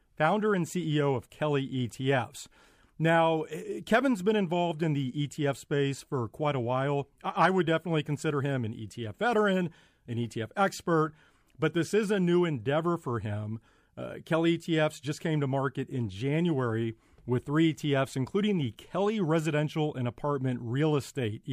founder and CEO of Kelly ETFs. Now, eh, Kevin's been involved in the ETF space for quite a while. I would definitely consider him an ETF veteran, an ETF expert, but this is a new endeavor for him. Uh, Kelly ETFs just came to market in January with three ETFs, including the Kelly Residential and Apartment Real Estate